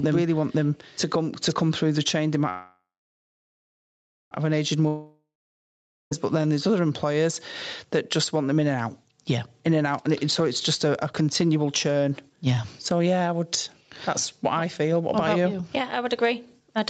really want them to come to come through the chain. They might have an aged is. But then there's other employers that just want them in and out. Yeah, in and out, and it, so it's just a, a, continual churn. Yeah. So yeah, I would. That's what I feel. What, what about, about you? you? Yeah, I would agree. I